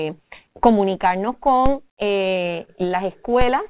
comunicarnos con eh, las escuelas